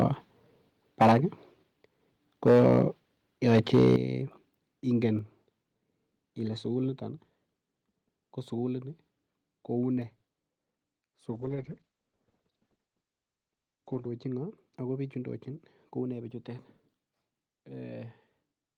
barak koyoche ingen ile sugulinito ko sugulini kou ne. Sugulini kondochin ngo ago biichu indochin koune biichutet.